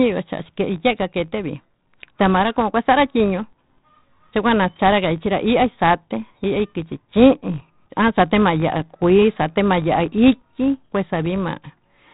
macha exke yengua kete vii tamanra kuu vaxanrá kiñó yuu kua kachanra kia xanra iha cha'a té hi kichi chin, an xaté maya'a kuii xaté maya'á ya'á ichí kue xavima'a